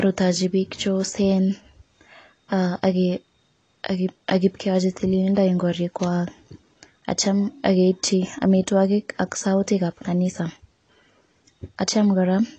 Kiarutechi biik cheosen, ak aboyochii tililindo en korikwak.ak yeityoo keibchi amitwogiik ak sautikab kanisa.At yeityo kora